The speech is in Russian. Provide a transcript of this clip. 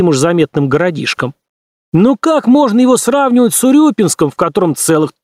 уж заметным городишком. Но ну как можно его сравнивать с Урюпинском, в котором целых